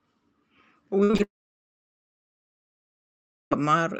Owinjore mar